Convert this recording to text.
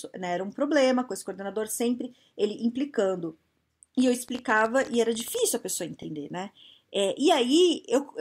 né? Era um problema com esse coordenador sempre ele implicando. E eu explicava e era difícil a pessoa entender, né? É, e aí eu,